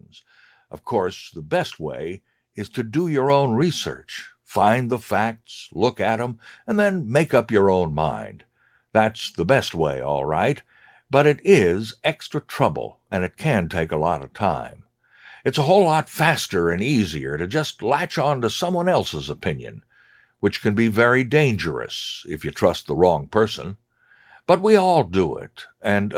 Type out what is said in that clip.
Of course, the best way is to do your own research, find the facts, look at them, and then make up your own mind. That's the best way, all right, but it is extra trouble and it can take a lot of time. It's a whole lot faster and easier to just latch on to someone else's opinion which can be very dangerous if you trust the wrong person. But we all do it, and